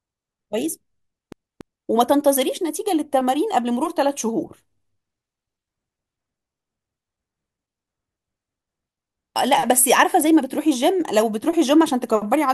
كويس وما تنتظريش نتيجه للتمارين قبل مرور ثلاث شهور آه، لا بس عارفه زي ما بتروحي الجيم لو بتروحي الجيم عشان تكبري